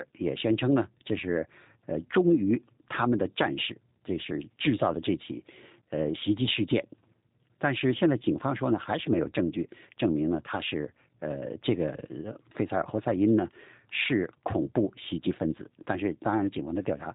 也宣称呢，这是呃终于。他们的战士，这是制造的这起，呃，袭击事件。但是现在警方说呢，还是没有证据证明呢他是呃这个费塞尔·侯赛因呢是恐怖袭击分子。但是当然，了，警方的调查